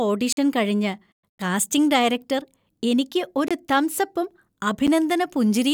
audition കഴിഞ്ഞ് casting director എനിക്ക് ഒരു തംസ്അപ്പും അഭിനന്ദന പുഞ്ചിരിയും